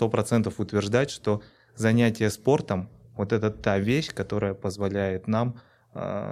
100% утверждать, что занятие спортом – вот это та вещь, которая позволяет нам, а,